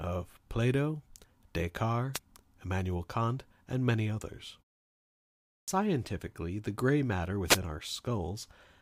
of Plato, Descartes, Immanuel Kant, and many others. Scientifically, the gray matter within our skulls